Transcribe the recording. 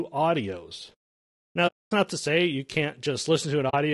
audios. Now, not to say you can't just listen to an audio